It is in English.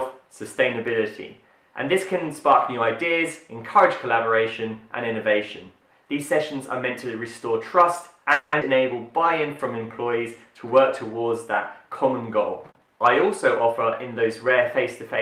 sustainability and this can spark new ideas, encourage collaboration and innovation. These sessions are meant to restore trust and enable buy-in from employees to work towards that common goal. I also offer in those rare face-to-face